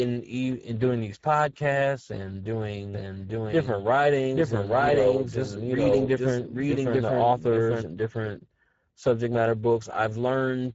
in in doing these podcasts and doing different writings and you know just reading different different authors and different subject matter books, I've learned